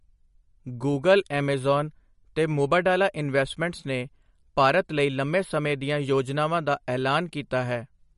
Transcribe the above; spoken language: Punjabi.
ਗੂਗਲ, ਐਮੇਜ਼ੌਨ ਤੇ ਮੁਬਾਡਾਲਾ ਇਨਵੈਸਟਮੈਂਟਸ ਨੇ ਭਾਰਤ ਲਈ ਲੰਮੇ ਸਮੇਂ ਦੀਆਂ ਯੋਜਨਾਵਾਂ ਦਾ ਐਲਾਨ ਕੀਤਾ ਹੈ।